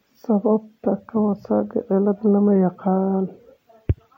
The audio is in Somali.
Sababta Kawasaki cilad lama yaqaan.